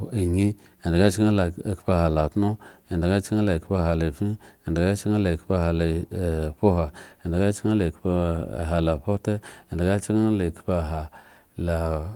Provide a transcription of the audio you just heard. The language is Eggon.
ayin edga kyen la ekpaha la tuno, edga a la ayin edga kyen la ekpaha la tuno edga kyen la ekpaha laafin edga kyen la ekpaha la afuha edga kyen la ekpaha la afute edga kyen la ekpaha la